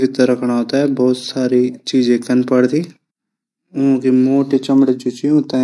रखणो सरी चींजे कनी पुडदी। ऊंकी मोटी चमडी ऊंथै